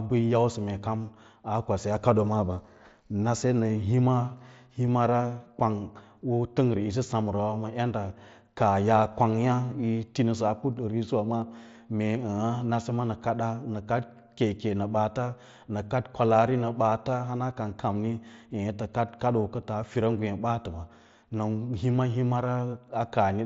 ən yausə mee kama aa kwasia kaɗoo maaɓ, nase nən hima himara kwwang u təngye isi temrawa yadda kaah yaa kwang yâ mee yi tinəsə a put risiwa maa mee nase ma nə kadaa keke ma ɓaata nə kwalaari ma ɓaata hana kan kamni eẽ tə kaɗ kaɗoo kə tə fira ngwee ma ɓaatə, nən him himara a kaahini